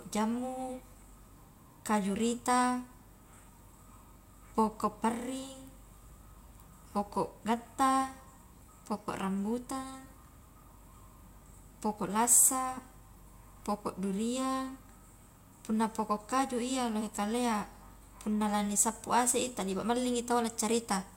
jammu, kaju rita, poko parring, poko gatta, poko rambutan, poko lassa, poko durian, punna poko kaju iya lohe kalea, punnala lisappu asei talliwa mallingi tawwa la carita.